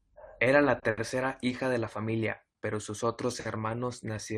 Era la tercera hija de la familia, pero sus otros hermanos nacieron